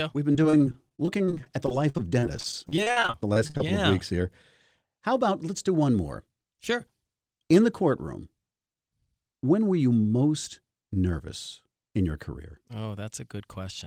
Joe. We've been doing looking at the life of Dennis. Yeah. The last couple yeah. of weeks here. How about let's do one more? Sure. In the courtroom, when were you most nervous in your career? Oh, that's a good question.